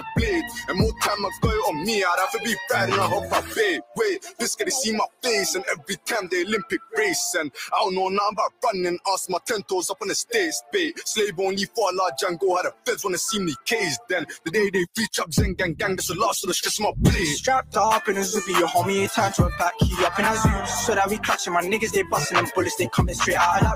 blade. And more time I got it on me, I'd have to be and I hope I babe. Wait, this guy, they see my face, and every time the Olympic race. And I don't know nothing about running, ask my ten toes up on the stairs, babe. Slave only for a large Django, how the feds wanna see me caged. Then the day they free up Zen gang gang, that's the last of the stress of my blade. Strapped up in a zippy, your homie ain't time to pack. Key up in a zoo. So that we clutching my niggas, they busting and bullets, they coming straight out of that